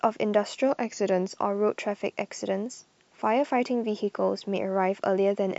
of industrial accidents or road traffic accidents fire fighting vehicles may arrive earlier than